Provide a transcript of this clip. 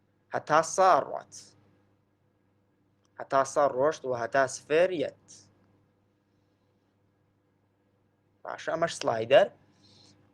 هەتا سا ڕات هەتا سا ڕۆشت و هەتا سفێریت باشە ئەمەش سلایدەر